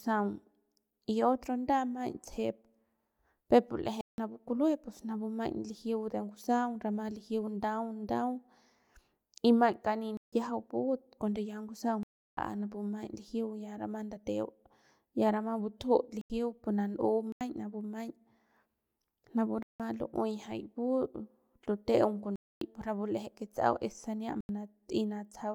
ngusaung y otro nda maiñ tsejep peuk pu l'eje napu kulue pus napu maiñ lijiu de ngusaung rama lijiu ndau ndau y maiñ kani nikiajay but cuando ya ngusaung ma'a napu maiñ lijiu ya rama ndateu ya rama batjut lijiu pu nana'u maiñ napu rama lu'uey jay but luteung kunjuey pu rapu l'eje que tsa'u es saria manat'ey natsajau